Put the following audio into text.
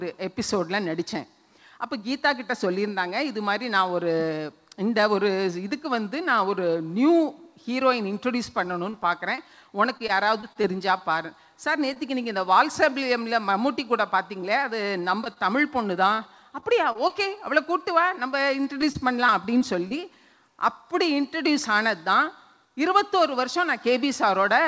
ஒரு எபிசோடில் நடித்தேன் அப்போ கீதா கிட்ட சொல்லியிருந்தாங்க இது மாதிரி நான் ஒரு இந்த ஒரு இதுக்கு வந்து நான் ஒரு நியூ ஹீரோயின் இன்ட்ரடியூஸ் பண்ணணும்னு பார்க்குறேன் உனக்கு யாராவது தெரிஞ்சால் பாரு சார் நேற்றுக்கு நீங்கள் இந்த வால்சபிலியமில் மம்முட்டி கூட பார்த்தீங்களே அது நம்ம தமிழ் பொண்ணு தான் அப்படியா ஓகே அவளை கூட்டுவா நம்ம இன்ட்ரடியூஸ் பண்ணலாம் அப்படின்னு சொல்லி அப்படி இன்ட்ரடியூஸ் ஆனது தான் இருபத்தோரு வருஷம் நான் கேபி சாரோட